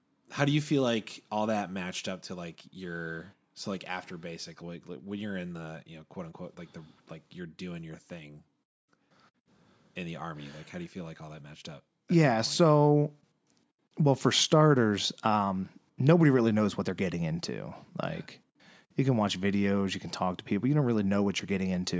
how do you feel like all that matched up to like your so like after basic like, like when you're in the you know quote unquote like the like you're doing your thing in the army like how do you feel like all that matched up yeah. So, well, for starters, um, nobody really knows what they're getting into. Like, you can watch videos, you can talk to people, you don't really know what you're getting into